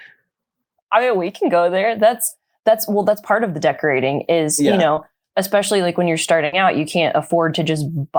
I mean, we can go there. That's that's well, that's part of the decorating is, yeah. you know, especially like when you're starting out, you can't afford to just